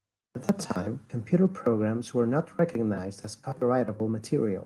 At that time, computer programs were not recognized as copyrightable material.